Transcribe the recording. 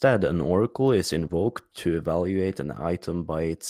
an oracle is invoked to evaluate an item by its